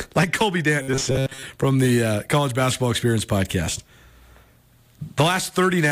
like Colby Dant just said from the uh, College Basketball Experience podcast the last 30